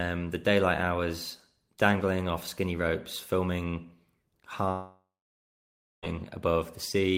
um, the daylight hours, dangling off skinny ropes, filming hard climbing above the sea,